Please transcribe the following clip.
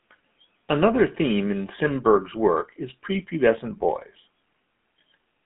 Another theme in Simberg's work is pre-pubescent boys.